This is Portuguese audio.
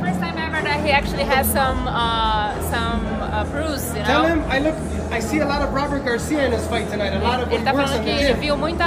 he actually has some uh, some uh, bruise, you know? Tell him I look. I see a lot of Robert Garcia in his fight tonight. A lot of ele tá falando que ele viu muita,